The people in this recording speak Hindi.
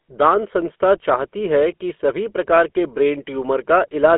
दान संस्था चाहती है की सभी प्रकार के ब्रेन ट्यूमर का इलाज